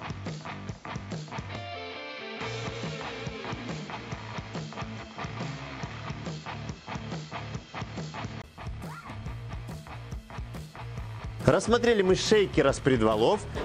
Рассмотрели мы шейки распредвалов,